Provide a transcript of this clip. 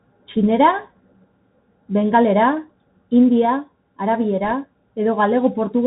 Txinera, bengalera, hindia, arabiera, edo galego-portugesa